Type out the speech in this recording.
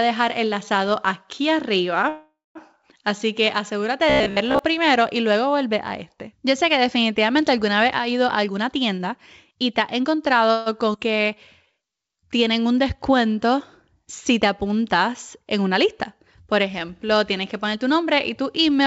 dejar enlazado aquí arriba Así que asegúrate de verlo primero y luego vuelve a este. Yo sé que definitivamente alguna vez ha ido a alguna tienda y te ha encontrado con que tienen un descuento si te apuntas en una lista. Por ejemplo, tienes que poner tu nombre y tu email